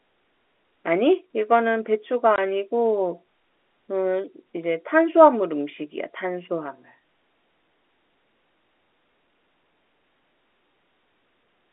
아니, 이거는 배추가 아니고, 음, 이제 탄수화물 음식이야, 탄수화물.